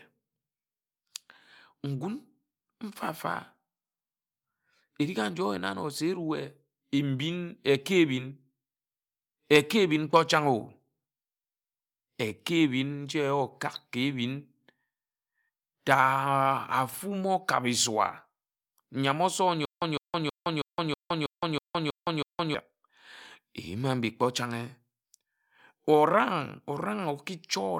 ngún mfa-mfa erik aji oyen̄a ano se erue mbin̄ eki eki ebin̄ kpo chan̄ o eki ebin̄ nji okāk ka ebin̄ tah. afúm okāb-isua nyam. óso ǹyi etek eyima mbi kp changhe orang orang oki chō